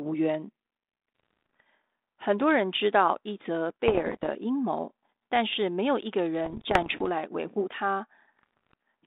无援。很多人知道伊泽贝尔的阴谋，但是没有一个人站出来维护他，